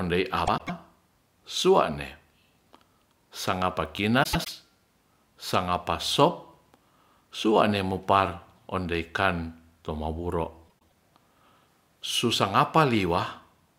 ondei apa sua'ne sangapa kinas sangapa sop sua'ne mo par ondei kan to mowuro susangapa liwah